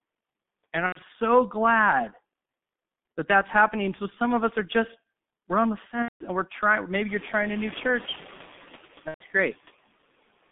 and so glad that that's happening. So some of us are just, we're on the fence and we're trying, maybe you're trying a new church. That's great.